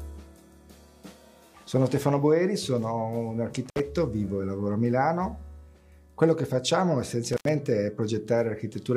Sono Stefano Boeri, sono un architetto, vivo e lavoro a Milano. Quello che facciamo essenzialmente è progettare architetture